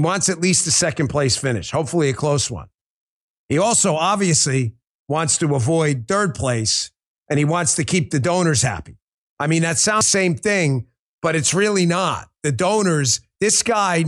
wants at least a second place finish, hopefully a close one. He also obviously wants to avoid third place and he wants to keep the donors happy. I mean, that sounds same thing but it's really not. The donors, this guy